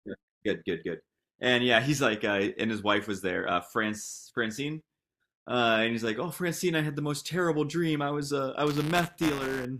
Yeah. Good, good, good. And yeah, he's like, uh, and his wife was there, uh, France Francine. Uh, and he's like, "Oh, Francine, I had the most terrible dream. I was a I was a meth dealer," and